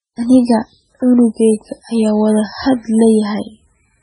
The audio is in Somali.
Aniga cunugan aya wax oodhil ii eeh.